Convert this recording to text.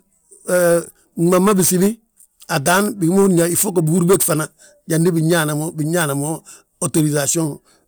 gmama bisibi, ataan bigi ma húrin yaa ifogo, bihúri bége fana njandi binñaana mo, binñaana mo otorisasiyoŋ,